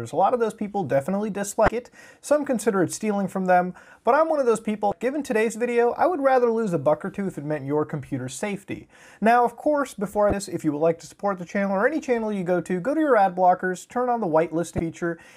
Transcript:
A lot of those people definitely dislike it. Some consider it stealing from them, but I'm one of those people given today's video, I would rather lose a buck or two if it meant your computer's safety. Now, of course, before I this, if you would like to support the channel or any channel you go to, go to your ad blockers, turn on the whitelisting feature,